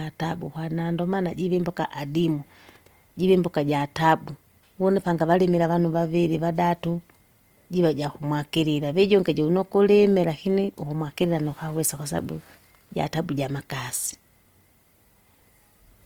katabu kwana ndomana ndivimbuka adimu, jivi imbuka jatabu wune pangavalimila avanu vavili vadatu, jiva jakumwakilila vijunge jiuno kulime lakini, ukumwakilila nukawesa kwasabu, jatabu jamakasi. +